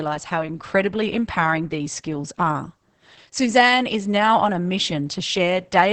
realize how incredibly empowering these skills are. Suzanne is now on a mission to share daily